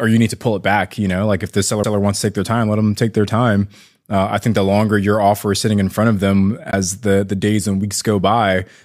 or you need to pull it back. You know, like if the seller wants to take their time, let them take their time. Uh, I think the longer your offer is sitting in front of them as the the days and weeks go by,